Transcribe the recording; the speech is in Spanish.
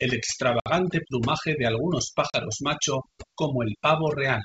el extravagante plumaje de algunos pájaros macho como el pavo real.